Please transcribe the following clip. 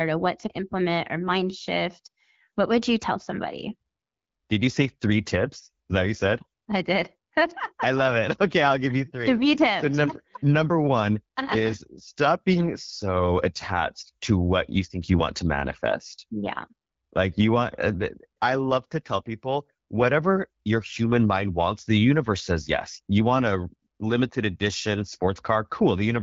or what to implement or mind shift? What would you tell somebody? Did you say three tips? Is that what you said? I did. I love it. Okay, I'll give you three. Three tips. So number, number one is stop being so attached to what you think you want to manifest. Yeah. Like you want, uh, I love to tell people whatever your human mind wants, the universe says yes. You want a limited edition sports car? Cool. The universe